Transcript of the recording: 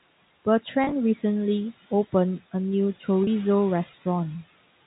bertrand recently opened a new Chorizo restaurant